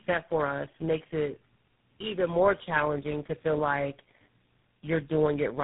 set for us makes it even more challenging to feel like you're doing it